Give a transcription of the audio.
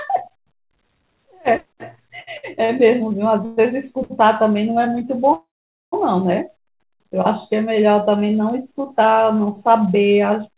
É mesmo, viu? Às vezes escutar também não é muito bom, não, né? Eu acho que é melhor também não escutar, não saber. Acho que